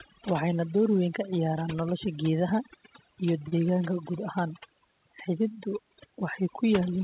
waxayna door weyn ka ciyaaraan nolosha geedaha iyo deegaanka guud ahaan. Xididdu waxay ku yaalliin